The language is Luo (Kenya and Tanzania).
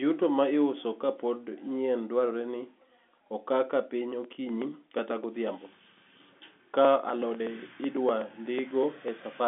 yuto ma iuso ka pod nyien dwarore ni oka ka piny okinyi kata godhiambo( kaa alode idwa ndigo e safar